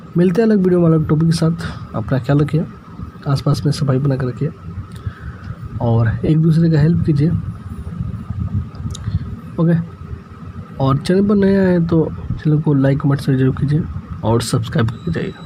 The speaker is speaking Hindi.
मिलते हैं अलग वीडियो में अलग टॉपिक के साथ अपना ख्याल रखिए आसपास में सफाई बना कर रखिए और एक दूसरे का हेल्प कीजिए ओके और चैनल पर नया आए तो चैनल को लाइक कमेंट से जरूर कीजिए और सब्सक्राइब करके जाइए